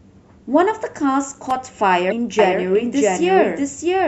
one of the cars caught fire in January this year